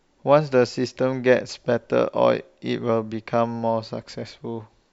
once the system gets better oiled IT will become more successful